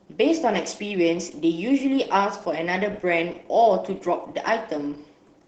based on experience they usually ask for another brand or to drop the item